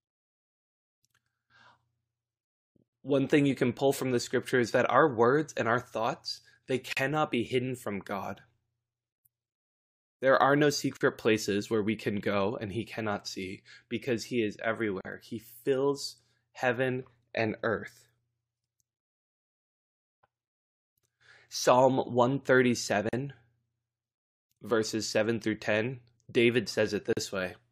One thing you can pull from the scripture is that our words and our thoughts, they cannot be hidden from God. There are no secret places where we can go and he cannot see because he is everywhere. He fills heaven and earth. Psalm 137, verses 7 through 10, David says it this way